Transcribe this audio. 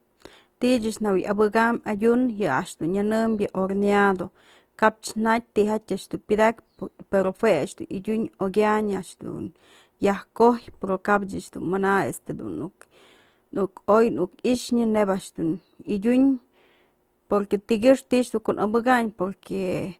Ti'i ëch najue abëka'am adyun yë a'ax dun nyënëmbyë horneado kap jatyë tijatyë a'ax dun pyadakpyë pero jue a'ax dun yadyun okyanyë a'ax jedun yaj kojyë pero kap ëch dun mana este nuk oy nuk i'ixnyëneyb a'ax dun yadyun porque ti'i kyëxpë ko'o abëkany porque